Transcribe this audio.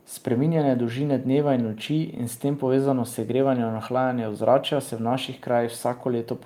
Spreminjanje dolžine dneva in noči in s tem povezano segrevanje in ohlajanje ozračja se v naših krajih vsako leto